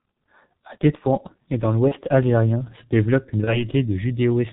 À Tétouan et dans l'ouest algérien se développe une variété de judéo-espagnol,